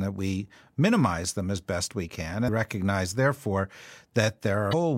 that we minimize them as best we can, recognize, therefore, that there are whole